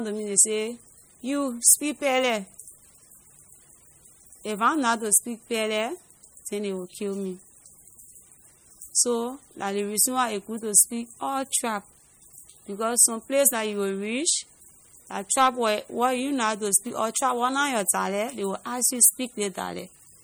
to me ley say you speak kpelleh if I na know how to speak kpelleh then ley will kill me so la ley reason why a good to speak all tribe because some place la you will reach la tribe where where you na know how to speak or tribe where na your dialect ley will ask you speak ley dialect